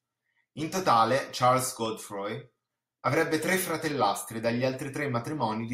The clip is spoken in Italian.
In totale Charles Godefroy avrebbe tre fratellastri dagli altri tre matrimoni di